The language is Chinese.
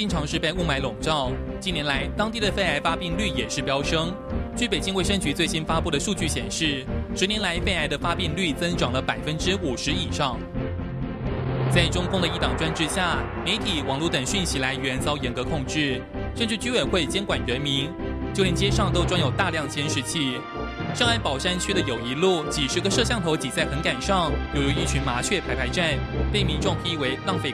经常是被雾霾笼罩，近年来当地的肺癌发病率也是飙升。据北京卫生局最新发布的数据显示，十年来肺癌的发病率增长了百分之五十以上。在中共的一党专制下，媒体、网络等讯息来源遭严格控制，甚至居委会监管人民。就连街上都装有大量监视器。上海宝山区的友谊路，几十个摄像头挤在横杆上，犹如一群麻雀排排站，被民众批为浪费